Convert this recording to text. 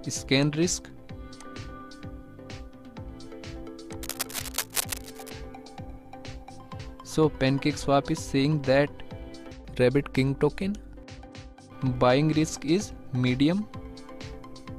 scan risk so PancakeSwap is saying that rabbit king token buying risk is medium